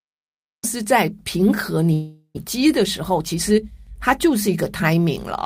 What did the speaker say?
司在平和你绩的时候，其实它就是一个 timing 了